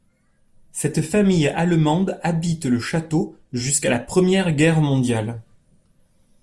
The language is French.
Cette famille allemande habite le château jusqu'à la Première Guerre mondiale.